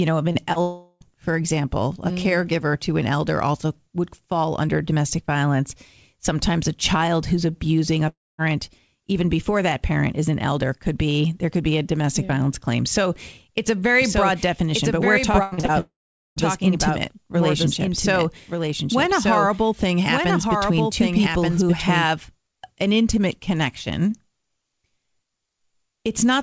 know, of an elder for example, a mm. caregiver to an elder also would fall under domestic violence. Sometimes a child who's abusing a parent, even before that parent is an elder, could be there could be a domestic yeah. violence claim. So it's a very broad definition, but we're talking about those intimate relationships. So when a horrible thing happens between two people who have an intimate connection, it's not